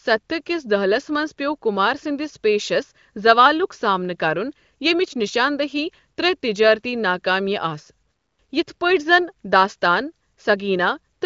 ستتھ کِس دہلِس منٛز پیٚو کُمار سنٛدِس پیٚشس زَوالُک سامنہٕ کرُن یٔمِچ نشان دہی ترٛےٚ تجارتی ناکٲمیہِ آسہٕ، یِتھہٕ پٲٹھۍ زَن 'داستان'، 'سگینا'